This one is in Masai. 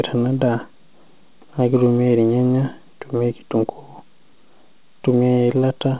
ena ndaa naa keitumiai irnyanya, keitumiai kitunguu keitumiai eilata